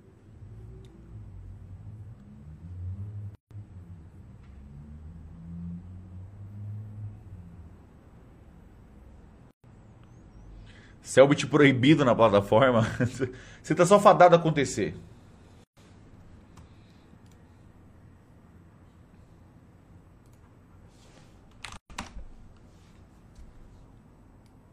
Selbit proibido na plataforma. Você tá só fadado a acontecer.